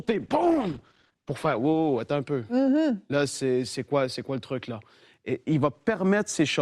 boum, pour faire, wow, attends un peu. Mm-hmm. Là, c'est quoi, quoi le truc là? Et il va permettre ces